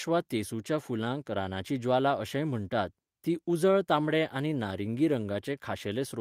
वा तेसूच्या फुलांक रानाची ज्वाला अशेंय म्हण्टात, तीं उजळ तांबडे आनी नारिंगी रंगाचे खाशेले स्रोत